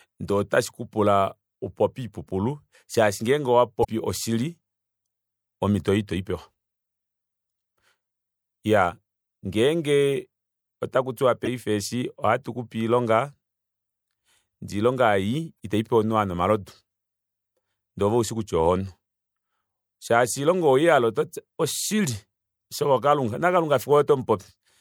Ndee otashikupula upopye oipupulu shaashi ngenge owapopi oshili omito oyo itoipewa iyaa ngenge otakutiwa paife eeshi ohatukupe oilonga ndee oilonga ei ita ipewa omunhu hanu omalodu ndee ove oushi kutya ohonu shaashi oilonga oweihala oshili shokoo kalunga nakalunga fiku oolo otomupopi